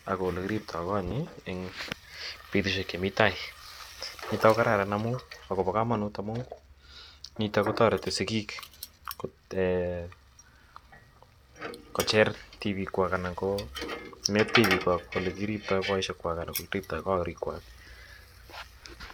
ak olegiriptoo konyiin en betushek chemii tai niton ko kararan akobo komonut omun nito kotoreti sigiik um eeh kocher tibikkwaak anan koo metiny olegiriptoo boisheek kwaak anan koo olekiriptoo korikwaak